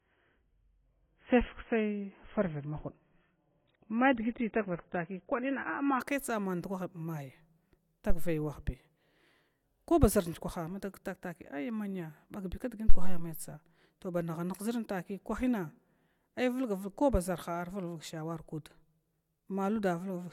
sai farvid mahud may dgiti tagva taki kwanina ma kaitsa ma ndukwah maya mathai wahbi ko ba ʒrgyikwah aiman bagbi kdgi ndukwah, ko mantsa banaha nhagn kʒrn ar vlgavlg ksha war kud maluda vulg vulg